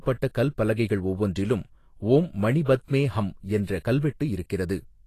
கல் பலகைகள் ஒவ்வொன்றிலும் ஓம் மணி பத்மே ஹம் என்ற கல்வெட்டு இருக்கிறது .